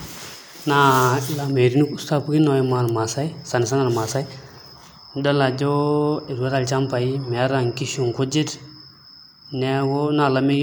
naa ilameyutin sapukin oimaa irmaasai sani sana irmaasai nidol ajo etuata ilchambai meeta nksihu nkujit neeku na olameyu